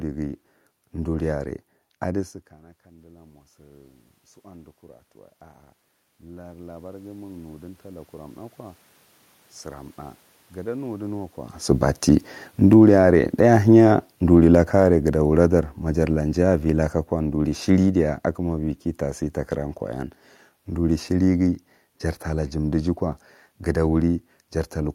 ghi ɗuriare aɗiiye kana ka umdi la mo suuɗɗi kur atiwa la labar ghi ma ga nudin tasira tha ko sira thaa ga ta nudin wa ko si batti duri are ta ahenya ɗurri laka are gata wura dar ɗuri shiriɗiya a kama vighi kitasi takira koeyan ɗuri shirighi jar tala jumdiji ko gata wuri jor ta luko